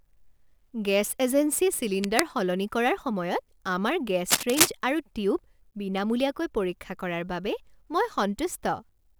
Gas এজেন্সীয়ে cylinder সলনি কৰাৰ সময়ত আমাৰ গেছ ৰেঞ্জ আৰু টিউব বিনামূলীয়াকৈ পৰীক্ষা কৰাৰ বাবে মই সন্তুষ্ট।